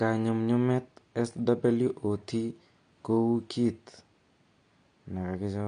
kanyumnyumet , SWOT ko u kit nekakichoran